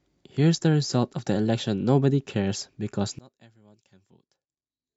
here's the result of the election nobody cares because not everybody can vote